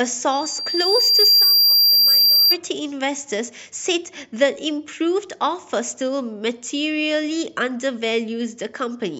a source close to some of the minority investors said the improved offer still materially undervalues the company